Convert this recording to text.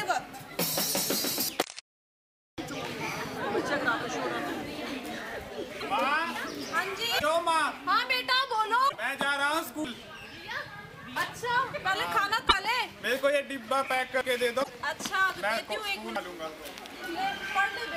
वक्त अच्छा पहले हाँ। खाना ले मेरे को ये डिब्बा पैक करके दे दो अच्छा तो मैं देती एक मिनट लूंगा पढ़ ले